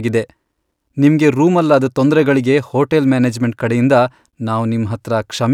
ನಿಮ್ಗೆ ರೂಮಲ್ಲಾದ್ ತೊಂದ್ರೆಗಳ್ಗೆ ಹೋಟೆಲ್ ಮ್ಯಾನೇಜ್ಮೆಂಟ್ ಕಡೆಯಿಂದ ನಾವ್ ನಿಮ್ಹತ್ರ ಕ್ಷಮೆ